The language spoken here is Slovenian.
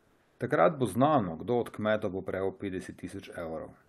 Takrat bo znano, kdo od kmetov bo prejel petdeset tisoč evrov.